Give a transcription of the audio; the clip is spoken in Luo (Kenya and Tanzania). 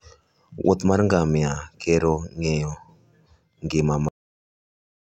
wuoth mar ngamia kero ng'eyo ngima